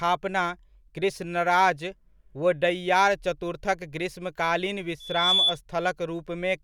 स्थापना कृष्णराज वोडैयार चतुर्थक ग्रीष्मकालीन विश्राम स्थलक रूपमे